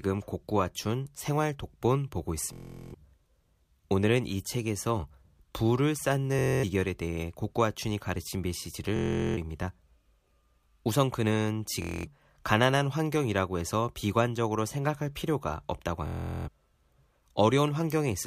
지금 곡구와 춘 생활 독본 보고 있습니다. 오늘은 이 책에서 부를 쌓는 비결에 대해 곡구와 춘이 가르친 메시지를 나눠드립니다. 우선 그는 지금 가난한 환경이라고 해서 비관적으로 생각할 필요가 없다고 어려운 환경에